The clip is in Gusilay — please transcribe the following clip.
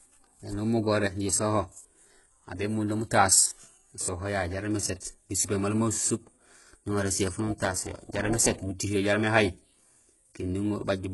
Éni umugoré jisoho, aw bémundum utaas ésoho yayu jaraam éséét, isupéén maal ma susup nuŋar éséfuno nutaas yo jaraam éséét, nutiyo jaraam éhay, kindi nubaaj